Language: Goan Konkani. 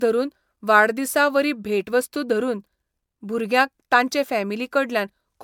धरून, वाडदिसा वरी भेटवस्तू धरून, भुरग्यांक तांचे फामिली कडल्यान